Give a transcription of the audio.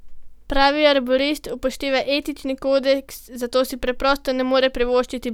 Pravi arborist upošteva etični kodeks, zato si preprosto ne more privoščiti